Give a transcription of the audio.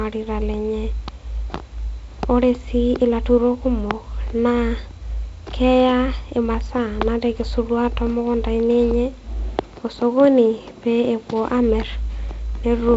irmareita lenye. Ore si ilaturok kumok naa keeya imasaa natekesutua tiatua imukuntani enye osokoni paa epuo amir netum